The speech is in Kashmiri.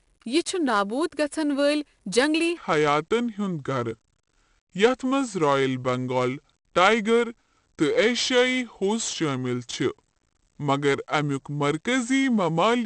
یہِ چھُ نابوٗد گژھَن وٲلۍ جنٛگلی حیاتَن ہُنٛد گَرٕ، یَتھ منٛز رائل بنگال ٹائیگر تہٕ ایشیائی ہوٚس شٲمِل چھِ، مگر امیُک مرکٔزی ممالیہ